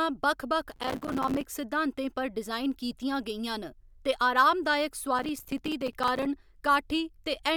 बक्ख बक्ख एर्गोनोमिक सिद्धांतें पर डिजाइन कीतियां गेइयां न ते आरामदायक सुआरी स्थिति दे कारण काठी ते